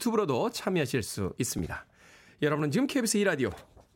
유튜브로도 참여하실 수 있습니다. 여러분은 지금 KBS 2라디오